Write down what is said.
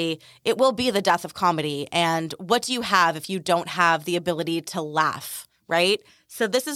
It will be the death of comedy. And what do you have if you don't have the ability to laugh, right? So this is